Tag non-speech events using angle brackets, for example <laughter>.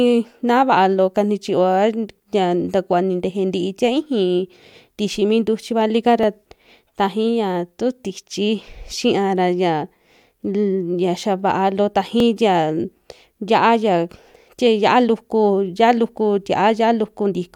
i'i na'a vaa loo'ka nichiyoa ya ntakuva ni nteje tii yie iixi tixi mi ntuchi vali'ka ra tajiya tu tichi xia'a ra ll <unintelligible> xa vaa loo tajii tie yia'a ya tie yia'a luku, yia'a luku tia'a xia'a luku tikoi